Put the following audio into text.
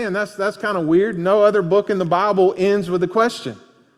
man, that's, that's kind of weird. No other book in the Bible ends with a question.